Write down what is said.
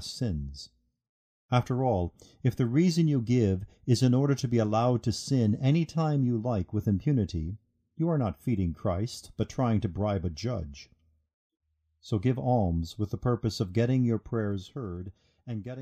sins. After all, if the reason you give is in order to be allowed to sin any time you like with impunity, you are not feeding Christ, but trying to bribe a judge. So give alms with the purpose of getting your prayers heard and getting